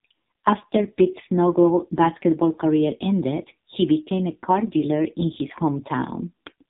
After Pittsnogle's basketball career ended, he became a car dealer in his hometown.